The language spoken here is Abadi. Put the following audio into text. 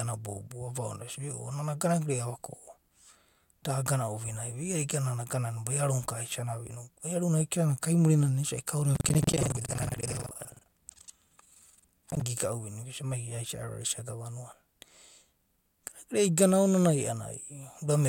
igana boubou, ava onodia asia veo, nana agana gerea va ko da agana ovinaiva. Ia’adina agana va a’anana vaiaruna ka aisania va, maiaruna aisania va a’anana vaiarune ka aisania va. maiaruna aisania va kaimurinanal, ai kauda kenekene unai geganagerea va a’adina. A’anana ai gegau venia. Mai isaero vanuana igana aonanai a’anana ai urame